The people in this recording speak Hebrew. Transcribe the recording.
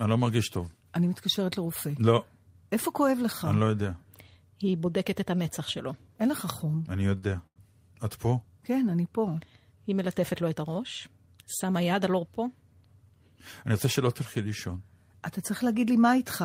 אני לא מרגיש טוב. אני מתקשרת לרופא. לא. איפה כואב לך? אני לא יודע. היא בודקת את המצח שלו. אין לך חום. אני יודע. את פה? כן, אני פה. היא מלטפת לו את הראש, שמה יד על עורפו. אני רוצה שלא תלכי לישון. אתה צריך להגיד לי מה איתך.